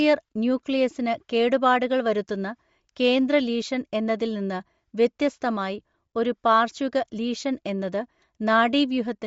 ന്യൂക്ലിയസിന് കേടുപാടുകൾ വരുത്തുന്ന കേന്ദ്ര ലീഷന്‍ എന്നതിൽ നിന്ന് വ്യത്യസ്തമായി, ഒരു പാര്‍ശ്വിക ലീഷന്‍ എന്നത് നാഡീവ്യൂഹത്തിനു